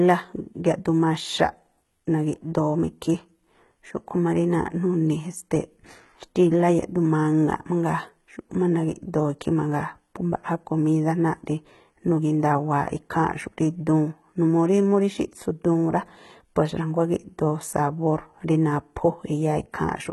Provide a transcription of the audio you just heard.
yaꞌduun maxaꞌ, nagi̱ꞌdoo má ikhí. Xúꞌkhui̱ má rí náa̱ꞌ nu̱ni̱ e̱ste̱, xtílá yaꞌduun maŋa̱ꞌ mangaa, xúꞌkhui̱ má nagi̱ꞌdoo ikhí mangaa. Phú mbaꞌja komídá náa̱ꞌ rí nu̱gínda̱wa̱aꞌ ikháa̱nꞌxu̱ꞌ rí duun, numuu rí mú rí xíꞌtsu duun, puex na̱nguá gíꞌdoo sabór rí naphú i̱ya̱a ikháa̱nꞌxu̱ꞌ.